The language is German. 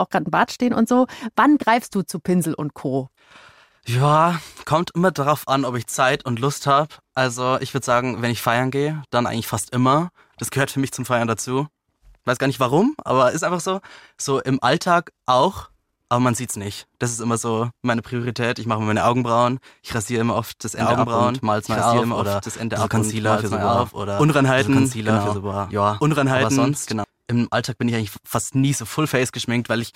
auch gerade ein Bart stehen und so. Wann greifst du zu Pinsel und Co? Ja, kommt immer darauf an, ob ich Zeit und Lust habe. Also ich würde sagen, wenn ich feiern gehe, dann eigentlich fast immer. Das gehört für mich zum Feiern dazu. Weiß gar nicht warum, aber ist einfach so. So im Alltag auch aber man sieht's nicht. Das ist immer so meine Priorität. Ich mache mir meine Augenbrauen, ich rasiere immer oft das Ende ab und mal's neu auf oder ein bisschen Concealer für so ein paar Unreinheiten, genau. Ja, aber sonst im Alltag bin ich eigentlich fast nie so Fullface geschminkt, weil ich